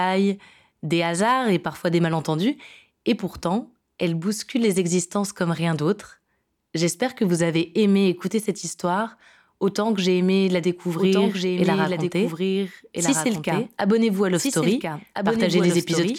détails, des hasards et parfois des malentendus, et pourtant, elles bousculent les existences comme rien d'autre. J'espère que vous avez aimé écouter cette histoire autant que j'ai aimé la découvrir et la raconter. Si c'est le cas, abonnez-vous à Love Story, partagez les épisodes qui